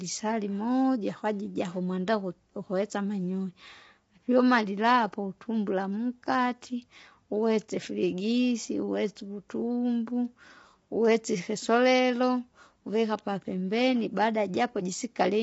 ilisaa limoja kwaji jakumwandaa uku- ukuwesa amanyunyuya. Apiumalile apo utumbula munkati uwetse firigisi, uwese uvutumbu, uwetse ihisolelo, uvika papembeni baada japo jisikali